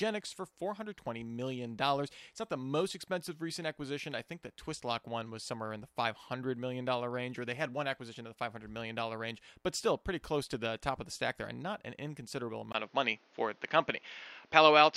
for $420 million. It's not the most expensive recent acquisition. I think the Twistlock one was somewhere in the $500 million range, or they had one acquisition in the $500 million range, but still pretty close to the top of the stack there and not an inconsiderable considerable amount of money for the company. Palo